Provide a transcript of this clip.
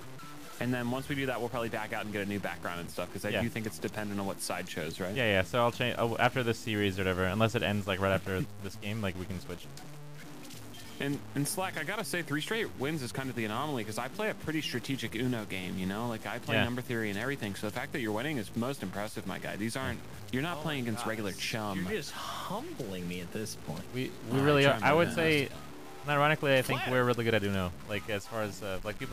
And then once we do that, we'll probably back out and get a new background and stuff because I yeah. do think it's dependent on what side shows, right? Yeah, yeah. So I'll change oh, after this series or whatever, unless it ends like right after this game, like we can switch. And and Slack, I gotta say, three straight wins is kind of the anomaly because I play a pretty strategic Uno game. You know, like I play yeah. number theory and everything. So the fact that you're winning is most impressive, my guy. These aren't you're not oh playing against gosh. regular chum. You're just humbling me at this point. We we All really right, are. I would say. And ironically, I think Flat. we're really good at Uno. Like, as far as, uh, like, people